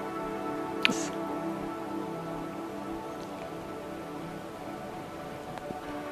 is.